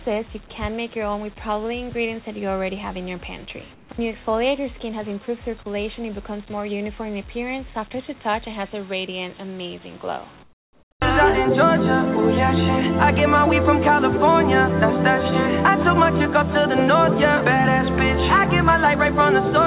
is you can make your own with probably ingredients that you already have in your pantry. New you exfoliate, your skin has improved circulation, it becomes more uniform in appearance, softer to touch, and has a radiant, amazing glow. in Georgia, oh yeah, shit. I get my weed from California, that's that shit. I took my chick up to the north, yeah, badass bitch. I get my light right from the source,